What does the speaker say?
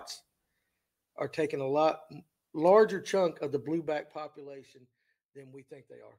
are taking a lot larger chunk of the blueback population than we think they are.